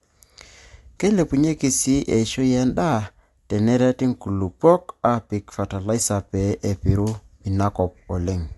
Keilepunyieki sii eishoi endaa tenerati nkulupuok aapik fatalaisa pee Epiru ina kop oleng.